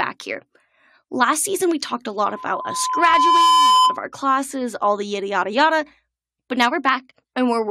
back here. Last season, we talked a lot about us graduating, a lot of our classes, all the yada, yada, yada. But now we're back and we're